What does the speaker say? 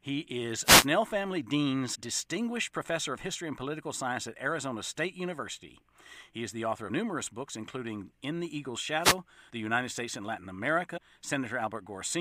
he is Snell Family Dean's Distinguished Professor of History and Political Science at Arizona State University. He is the author of numerous books, including In the Eagle's Shadow, The United States and Latin America, Senator Albert Gore